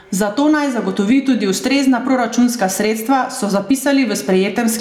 Za to naj zagotovi tudi ustrezna proračunska sredstva, so zapisali v sprejetem